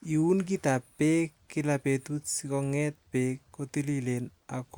Iun kitab beek kila betut sikongeet beek kotililen ak